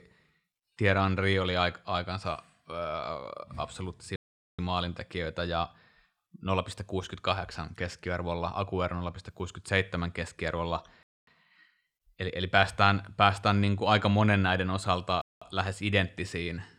Tierra Andri oli aikansa absoluuttisia maalintekijöitä ja 0,68 keskiarvolla, Akuer 0,67 keskiarvolla. Eli, eli päästään, päästään niin kuin aika monen näiden osalta lähes identtisiin